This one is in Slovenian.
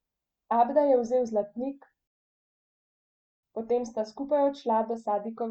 Abda je vzel zlatnik, potem sta skupaj odšla do Sadikove